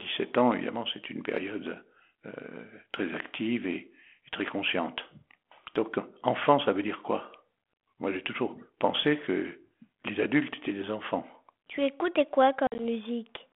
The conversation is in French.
17 ans, évidemment, c'est une période euh, très active et, très consciente. Donc, enfant, ça veut dire quoi Moi, j'ai toujours pensé que les adultes étaient des enfants. Tu écoutais quoi comme musique